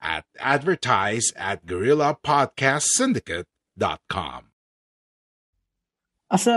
at advertise at guerrillapodcastsyndicate.com. As a